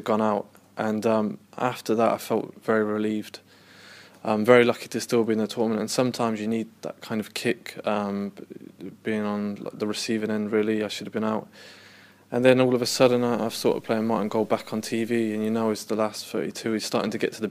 have gone out. And um, after that, I felt very relieved. I'm very lucky to still be in the tournament, and sometimes you need that kind of kick. Um, being on the receiving end, really, I should have been out. And then all of a sudden, I, I've sort of playing Martin Gould back on TV, and you know, it's the last 32. He's starting to get to the